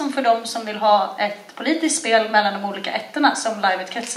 som för de som vill ha ett politiskt spel mellan de olika ettorna som livet kretsar